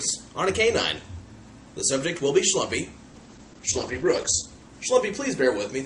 on a canine. The subject will be Schlumpy, Schlumpy Brooks. Schlumpy, please bear with me